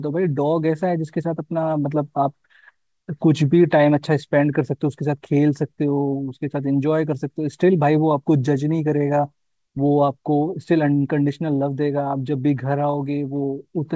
तो भाई डॉग ऐसा है जिसके साथ अपना मतलब आप कुछ भी टाइम अच्छा स्पेंड कर सकते हो उसके साथ खेल सकते हो उसके साथ एंजॉय कर सकते हो स्टिल भाई वो आपको जज नहीं करेगा वो आपको स्टिल अनकंडीशनल लव देगा आप जब भी घर आओगे वो उतने